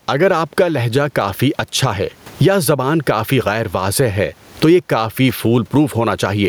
اگر آپ کا لہجہ کافی اچھا ہے، یا زبان کافی غیر واضح ہے، تو یہ کافی فول پروف ہونا چاہیے۔